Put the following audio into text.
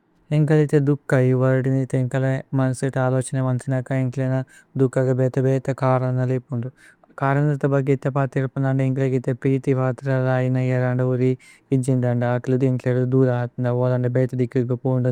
ഏന്കല ഇഥേ ദുക്ക ഇ വര്ദിനി ഇഥേ ഏന്കല। മാന്സേതേ അലോഛന മാന്സനക ഏന്കലേന। ദുക്കഗ ബേഥ ബേഥ കരനനലേ കുന്ദു। കരനനത ബഗി ഇഥേ പാഥിരപനന്ദ। ഏന്കല ഇഥേ പ്രീഥി പാഥിരലായന। അയരന്ദ ഉരി ഹിജിന്ദന്ദ അകിലുദി ഏന്കല। ഏന്കല ദുരന്ദന്ദ ഓദന്ദ ബേഥ ദിക്കിഗ।